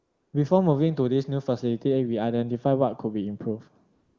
before moving to this new facility we identified what could be improved